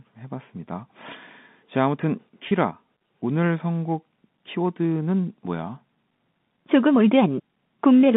해봤습니다. 자, 아무튼 키라 오늘 선곡 키워드는 뭐야? 조금 올드한 국내